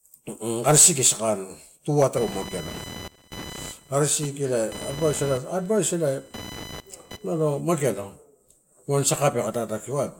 arisisiki sakanna, tuatoro geala. Arisisiki ela, advice ela-advice ela nalo mageala. Wain saka peke dadakio aiba